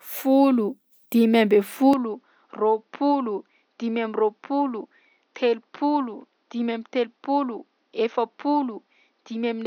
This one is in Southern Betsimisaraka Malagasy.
folo, dimy amby folo, roapolo, dimy amby roapolo, telopolo, dimy amby telopolo, efapolo, dimy